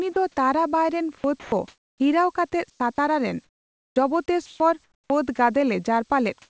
ᱫᱚ ᱛᱟᱨᱟᱵᱟᱭᱨᱮᱱ ᱯᱷᱟᱹᱫ ᱠᱚ ᱦᱤᱨᱟᱹᱣ ᱠᱟᱛᱮᱫ ᱥᱟᱛᱟᱨᱟ ᱨᱮᱱ ᱡᱚᱵᱚᱛᱮᱥᱵᱚᱨ ᱯᱷᱟᱹᱫ ᱜᱟᱫᱮᱞᱮ ᱡᱟᱨᱯᱟ ᱞᱮᱫ